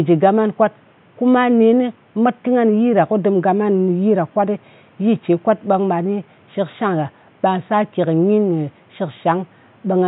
jɨ gam ngan kwat. Kuma nenni met kɨ ngan yi ɗa ko dɨm gam ngan yi ɗa kwat, yi ce kwat, ɓang ɓa ni shɨkshang gha, ɓa sake kɨ nyin kɨ shìkshang. Ɓe nga